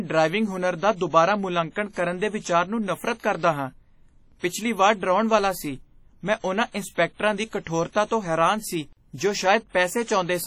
Driving ਹੁਨਰ ਦਾ ਦੁਬਾਰਾ ਮੁਲਾਂਕਣ ਕਰਨ ਦੇ ਵਿਚਾਰ ਨੂੰ ਨਫ਼ਰਤ ਕਰਦਾ ਹਾਂ। ਪਿਛਲੀ ਵਾਰ ਡਰਾਉਣ ਵਾਲਾ ਸੀ। ਮੈਂ ਉਨ੍ਹਾਂ ਇੰਸਪੈਕਟਰਾਂ ਦੀ ਕਠੋਰਤਾ ਤੋਂ ਹੈਰਾਨ ਸੀ ਜੋ ਸ਼ਾਇਦ ਪੈਸੇ ਚਾਹੁੰਦੇ